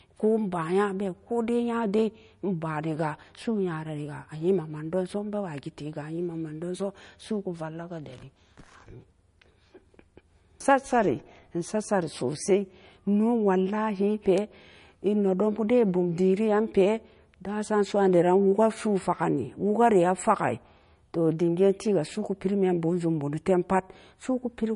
Kum baya e ban ya bee komai nya dai e bani ga su'u nyarari ga a yemen mandon so su'u kuvalla kari dari sat sari ai satsari sosai teno wallahi pe e nedon buden a bumderi yanpe dasan su'u wandaran wu'uka su'ufakeni wu'ukari a faki toh dem gan teega su'u ku peri men buren dum bonotem pat su'u ku peri